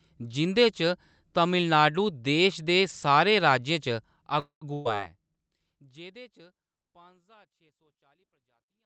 जिं'दे च तमिलनाडु देश दे सारे राज्यें च अगुआ ऐ, जेह्‌‌‌दे च पंज ज्हार छे सौ चाली प्रजातियां